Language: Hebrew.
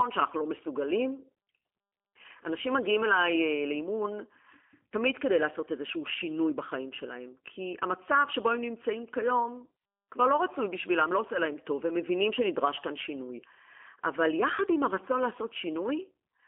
שאנחנו לא מסוגלים? אנשים מגיעים אליי אה, לאימון תמיד כדי לעשות איזשהו שינוי בחיים שלהם, כי המצב שבו הם נמצאים כיום כבר לא רצוי בשבילם, לא עושה להם טוב, הם מבינים שנדרש כאן שינוי. אבל יחד עם הרצון לעשות שינוי,